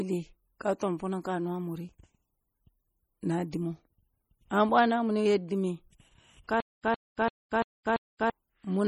gilli ka tong punam ka nu a muri, na a dino amma boh a nama ya din ka muna